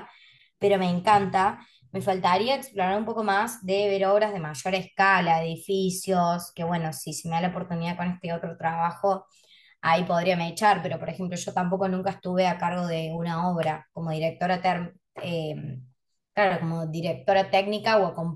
pero me encanta. Me faltaría explorar un poco más de ver obras de mayor escala, edificios, que bueno, si se me da la oportunidad con este otro trabajo ahí podrían echar, pero por ejemplo, yo tampoco nunca estuve a cargo de una obra como directora, ter- eh, claro, como directora técnica o